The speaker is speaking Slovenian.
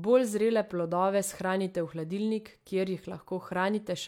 Bolj zrele plodove shranite v hladilnik, kjer jih lahko hranite